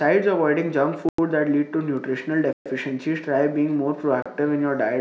besides avoiding junk food that lead to nutritional deficiencies try being more proactive in your diet